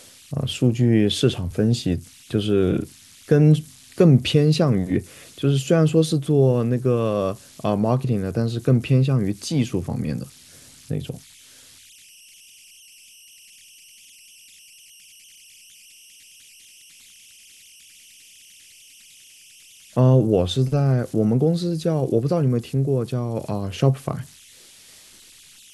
啊数据市场分析，就是跟更偏向于，就是虽然说是做那个啊 marketing 的，但是更偏向于技术方面的那种。呃，我是在我们公司叫，我不知道你有没有听过叫啊、呃 Shopify。